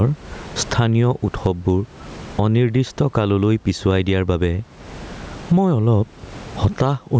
স্থানীয় উৎসৱবোৰ অনিৰ্দিষ্ট কাললৈ পিছুৱাই দিয়াৰ বাবে মই অলপ হতাশ